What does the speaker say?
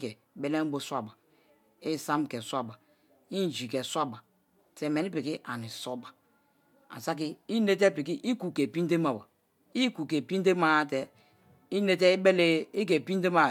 ke̱ beleme bo̱ sunwabo isian ke̱ suwaba, inji ke̱ suwaba te̱ meni piki ane soba. Ani saki i̱ inete piki iku ke̱ pindemaba, i̱ i̱ku̱ ke̱ pindema-a te̱ i̱ i̱ne̱te̱ ibeleye ike pinde